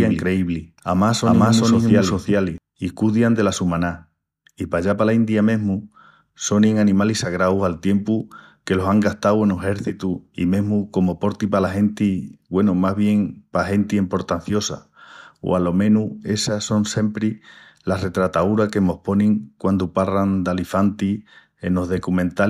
encreíbli. Amás, sonin mu socialis i cudian dela su maná. I pallá pala India mesmu sonin animalis sagraus al tiempu que los án gastau enos exércitus i mesmu comu porti pala genti, güenu, más bien pa genti emportanciosa, o alo menus essas son siempri las retrataúras que mos ponin quandu palran d'alifantis enos decumentalis